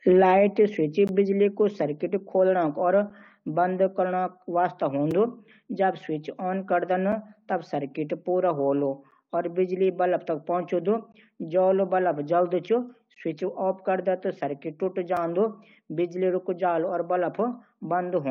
Light switch बिजुली को circuit खोलण और बणद करण वास्ता होलू। जब स्विच "ऑन" करदे, तब सर्किट पूरा होलू और बिजुली बल्ब तक पहुंचद, जौंलू बल्ब जळद। स्विच "ऑफ" करदे त सर्किट टूट जालू, बिजुली रुक जालू और बल्ब बण्द